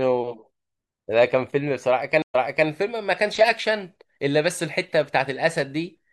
ده كان فيلم بصراحه كان فيلم ما كانش اكشن الا بس الحته بتاعت الاسد دي